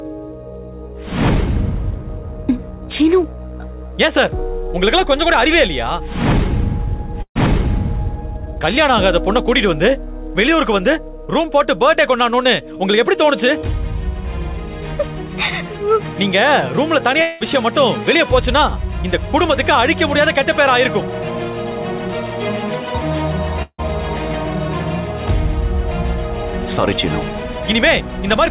சீனு ஏன் சார் உங்களுக்கு எல்லாம் கொஞ்சம் கூட அறிவே இல்லையா கல்யாணம் ஆகாத பொண்ணை கூட்டிட்டு வந்து வெளியூருக்கு வந்து ரூம் போட்டு பர்த்டே கொண்டாடணும்னு உங்களுக்கு எப்படி தோணுச்சு நீங்க ரூம்ல தனியா விஷயம் மட்டும் வெளியே போச்சுன்னா இந்த குடும்பத்துக்கு அழிக்க முடியாத கெட்ட பேர் ஆயிருக்கும் சாரி சீனு இனிமே இந்த மாதிரி